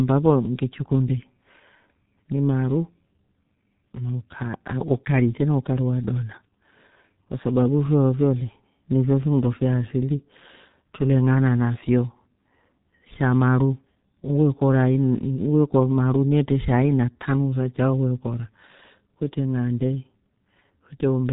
ambapo ngichikundi ni maru na uka- a- a ukari tena ukari wa dona kwa sababu fyooo fo le ndifo finndo fya asili tuleng'ana nafyo sha maru uve kora ain- ain maru yetra sha aina tanu sa chau we kora kwetre ng'ande. kwetre